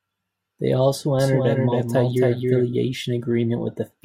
They also entered a multi-year affiliation agreement with the